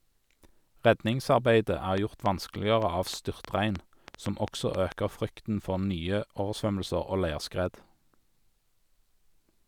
Redningsarbeidet er gjort vanskeligere av styrtregn, som også øker frykten for nye oversvømmelser og leirskred.